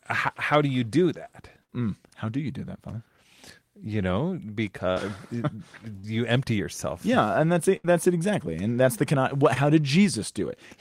h- how do you do that? Mm. How do you do that, Father? you know, because you empty yourself. Yeah, and that's it. That's it exactly. And that's the kenotic. What? How did Jesus do it?